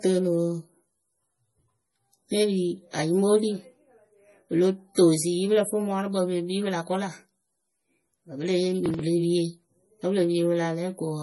tɨɨlɨ wǝǝ, ne ri ayimooli pɨ lo toŋ esi wǝ́ pɨ lǝ fɨ mɔɔrʊkpǝ pɨ le kpii pɨ la kʊla wǝ́ pɨ le yeemi wɨ le pie, kǝ́ wɨ le pie wɨ la lɛ ko wǝǝ